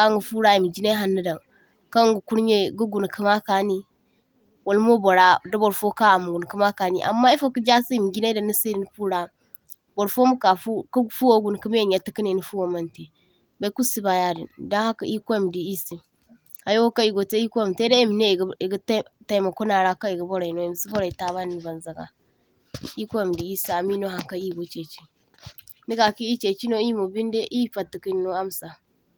inga fuwora ima jinai haŋno dan kan inga kurnye ga guna ka ma kani, wal mo bara da barfo ka ama du ka ma kani, amma ifo ga jase ima ginai daŋ nise fura bar fo maka furo ka fuwo guna ka me nyatte tane ni fuwo man te, bar kul siba yadiŋ daŋ haka irkwai ma di ise. Hayo kaŋ igote irkwai mate dai imane iga te iga taimako nara kan iga barai no imasi barai tabandi banzaga, irkwai ma di irse amino ankan igo chechii, nika ka irchechi no imo binde ir fatta kin no amsa.